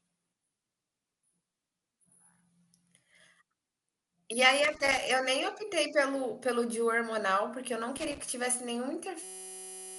E aí até eu nem optei pelo pelo DIU hormonal, porque eu não queria que tivesse nenhuma interferência